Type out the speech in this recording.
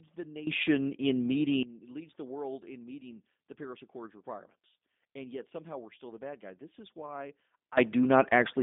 the nation in meeting, leads the world in meeting the Paris Accord's requirements. And yet somehow we're still the bad guy. This is why I do not actually